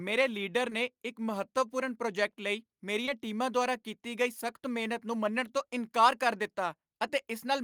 ਮੇਰੇ ਲੀਡਰ ਨੇ ਇੱਕ ਮਹੱਤਵਪੂਰਨ ਪ੍ਰੋਜੈਕਟ ਲਈ ਮੇਰੀਆਂ ਟੀਮਾਂ ਦੁਆਰਾ ਕੀਤੀ ਗਈ ਸਖ਼ਤ ਮਿਹਨਤ ਨੂੰ ਮੰਨਣ ਤੋਂ ਇਨਕਾਰ ਕਰ ਦਿੱਤਾ ਅਤੇ ਇਸ ਨਾਲ